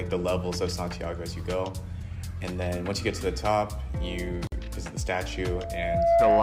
like the levels of Santiago as you go. And then once you get to the top, you visit the statue and... The